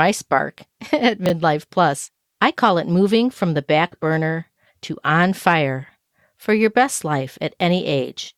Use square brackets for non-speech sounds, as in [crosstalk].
my spark [laughs] at Midlife Plus. I call it moving from the back burner to on fire for your best life at any age,